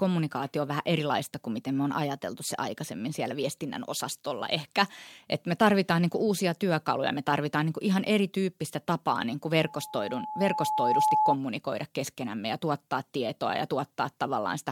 kommunikaatio on vähän erilaista kuin miten me on ajateltu se aikaisemmin siellä viestinnän osastolla ehkä. Että me tarvitaan niinku uusia työkaluja, me tarvitaan niinku ihan erityyppistä tapaa niinku verkostoidun, verkostoidusti kommunikoida keskenämme ja tuottaa tietoa ja tuottaa tavallaan sitä